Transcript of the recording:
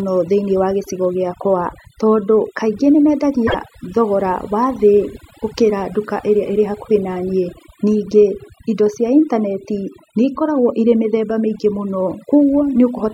mũno thĩinĩ wa gĩcigo gĩakwa, tondũ kaingĩ nĩmendagia indo na thogora wa thĩ gũkĩra nduka ĩrĩa ĩrĩ hakuhĩ na naniĩ, ningĩ indo cia intaneti nĩikoragwo irĩ mĩthemba mĩingĩ mũno koguo nĩũkũhota